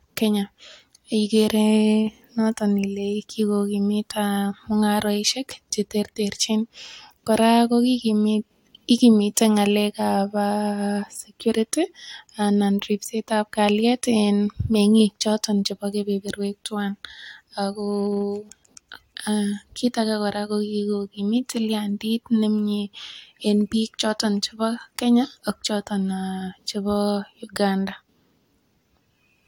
Kenya igere noton ile kigokimit mung'araishek cheterterchin koraa kogikimit ng'alek ab security anan ripset ab kalyet en meng'ik choton chepo kepeperwek tuan kiit age koraa ko kigokimit tilyandit nemii en piik choton chepo Kenya ak choton chepo Uganda.